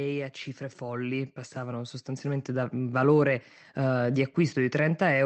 a cifre folli, passavano sostanzialmente da valore eh, di acquisto di 30